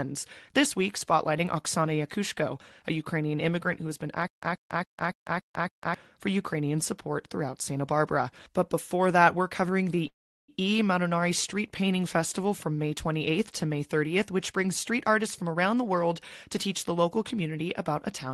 lens. This week, spotlighting Oksana Yakushko, a Ukrainian immigrant who has been active for Ukrainian support throughout Santa Barbara. But before that, we're covering the E. Madonari Street Painting Festival from May 28th to May 30th, which brings street artists from around the world to teach the local community about Italian